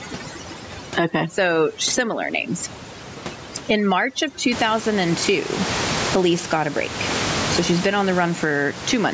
Okay. So similar names. In March of 2002, police got a break. So she's been on the run for two months